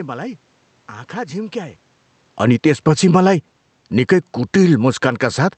मलाई आँखा झिम्क्याए अनि त्यसपछि मलाई निकै कुटिल मुस्कानका साथ